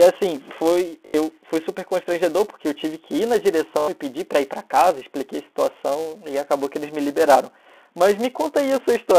assim, foi eu foi super constrangedor porque eu tive que ir na direção e pedir para ir para casa, expliquei a situação e acabou que eles me liberaram. Mas me conta aí a sua história,